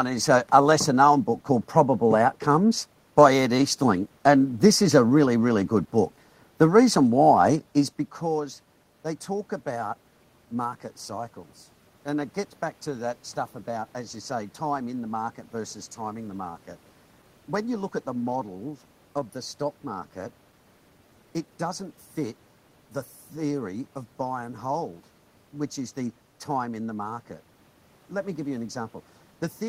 is a, a lesser known book called Probable Outcomes by Ed Easterling. And this is a really, really good book. The reason why is because they talk about market cycles. And it gets back to that stuff about, as you say, time in the market versus timing the market. When you look at the model of the stock market, it doesn't fit the theory of buy and hold, which is the time in the market let me give you an example. The